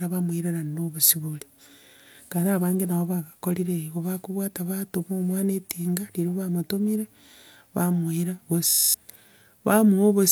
bamoirerania na obosie boria. Kare abange nabo bakakorire igo bakobwata batoma omwana etinga, ririra bwamotomire, bamoira, gose bamoa obosie